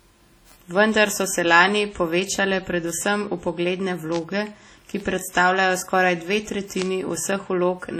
Vendar so se lani povečale predvsem vpogledne vloge, ki predstavljajo skoraj dve tretjini vseh vlog